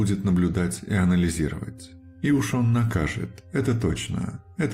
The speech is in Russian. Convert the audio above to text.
будет наблюдать и анализировать. И уж он накажет, это точно. Это